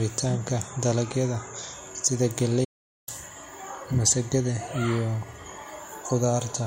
koritaanka dalagyada sida galleyda, masagada iyo khudaarta.